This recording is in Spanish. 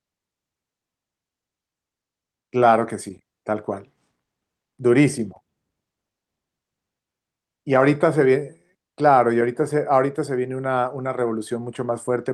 Claro que sí, tal cual. Durísimo. Y ahorita se viene, claro, y ahorita se, ahorita se viene una, una revolución mucho más fuerte